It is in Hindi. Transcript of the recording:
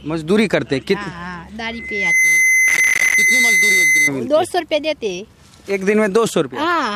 मजदूरी करते हैं कित... हाँ, हाँ दाढ़ी पे आते हैं अच्छा तो कितनी मजदूरी एक दिन में मिलती दो सौ रुपये देते एक दिन में दो सौ रुपये